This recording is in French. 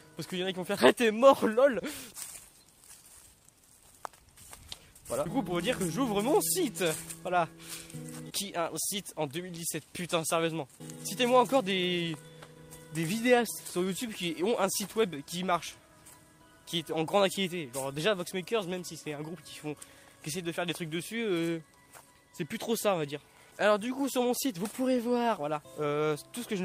Parce qu'il y en a qui vont faire, ah, t'es mort, lol Voilà. Du coup, pour vous dire que j'ouvre mon site. Voilà. Qui a un site en 2017 Putain, sérieusement. Citez-moi encore des des vidéastes sur YouTube qui ont un site web qui marche, qui est en grande activité. Genre déjà Voxmakers, même si c'est un groupe qui font, qui essaie de faire des trucs dessus. Euh, c'est plus trop ça, on va dire. Alors du coup sur mon site vous pourrez voir voilà euh, tout ce que je